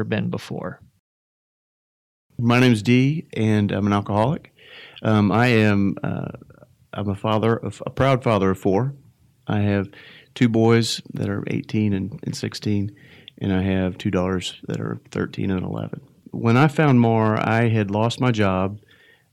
been before. My name's Dee, and I'm an alcoholic. Um, I am uh, I'm a father of a proud father of four. I have two boys that are 18 and, and 16, and I have two daughters that are 13 and 11. When I found MARR, I had lost my job.